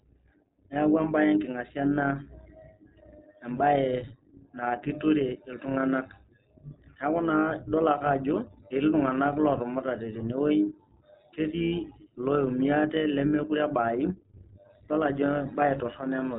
neeku embaye enking'asia ena embaye naa kiture iltung'anak neeku naa idol ake ajo etii iltung'anak otumutaye tenewoji ketii iloiumiate lemekure ebaayu idol ajo embaye torrono ena